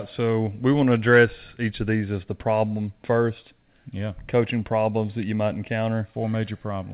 so we want to address each of these as the problem first. Yeah. Coaching problems that you might encounter. Four major problems.